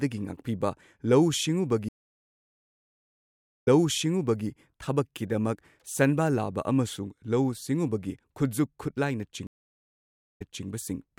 ꯉꯥꯛꯄꯤꯕ, ꯂꯧꯎ ꯁꯤꯡꯎꯕꯒꯤ ꯊꯕꯛꯀꯤꯗꯃꯛ ꯁꯟꯕꯥ ꯂꯥꯕ ꯑꯃꯁꯨꯡ ꯂꯧꯎ ꯁꯤꯡꯎꯕꯒꯤ ꯈꯨꯖꯨꯛꯈꯨꯠꯂꯥꯢꯅ ꯆꯤꯡꯕꯁꯤꯡ